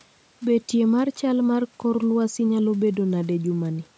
Betie mar chal mar kor lwasi nyalo bedo nade jumani